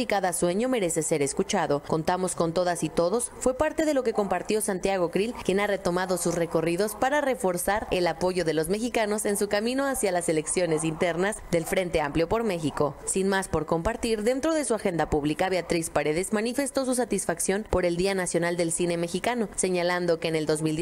y cada sueño merece ser escuchado. Contamos con todas y todos, fue parte de lo que compartió Santiago Krill, quien ha retomado sus recorridos para reforzar el apoyo de los mexicanos en su camino hacia la las elecciones internas del Frente Amplio por México. Sin más por compartir, dentro de su agenda pública, Beatriz Paredes manifestó su satisfacción por el Día Nacional del Cine Mexicano, señalando que en el